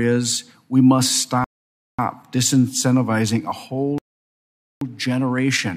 is, we must stop disincentivizing a whole generation